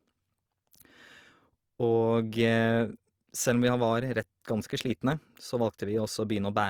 Og selv om vi ha var ret ganske slitne, så valgte vi å så begynne å